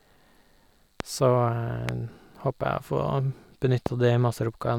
Så håper jeg å få benytta det i masteroppgaven